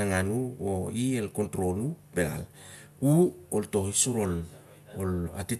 nangan u o i el control u, belal u ol toh i sur ol